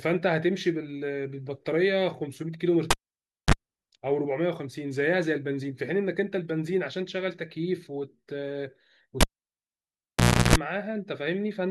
فانت هتمشي بال- بالبطاريه 500 كيلو مرتاح او 450 زيها زي البنزين في حين انك انت البنزين عشان تشغل تكييف وت... معاها انت فاهمني فانت